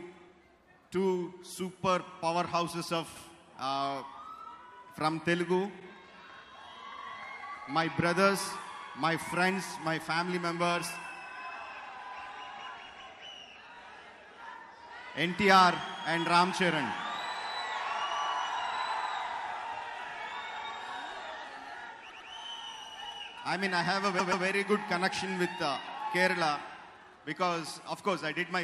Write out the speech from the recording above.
two super powerhouses of uh, from Telugu, my brothers, my friends, my family members, NTR and Ram Charan. I mean, I have a very good connection with uh, Kerala because, of course, I did my